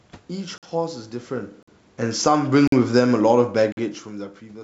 each horse is different and some bring with them A lot of baggage from their previous